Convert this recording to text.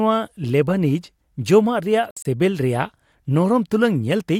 ᱱᱚᱶᱟ ᱞᱮᱵᱟᱱᱤᱡ ᱡᱚᱢᱟᱜ ᱨᱮᱭᱟᱜ ᱥᱮᱵᱮᱞ ᱨᱮᱭᱟᱜ ᱱᱚᱨᱚᱢ ᱛᱩᱞᱟᱹᱱ ᱧᱮᱞᱛᱤᱧ